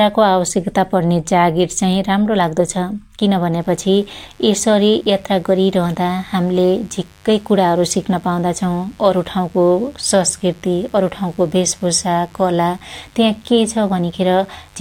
आवश्यकता पण्न्या जागिर चाहि राणो लाग्दो छ । किन भन्यापछी यसरी यात्रा गरीरहदा हाम्ले झिक्कै कुणाअरु सिक्न पाउदा छौ । अरु ठाँउको सस्कृति, अरु ठाँउको भेषभुषा, कला, त्या के छ भनिखेर